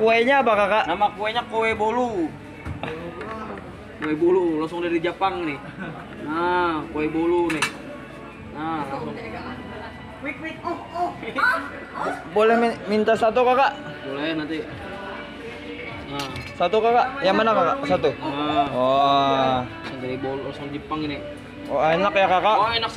kuenya apa kakak? Nama kuenya kue bolu. Kue bolu, langsung dari Jepang nih. Nah, kue bolu nih. Nah, langsung. Oh, oh. Boleh minta satu kakak? Boleh nanti. Satu kakak, yang mana kakak? Satu. Ah. wah Oh. Yang dari bolos Jepang ini. Oh enak ya kakak. Oh enak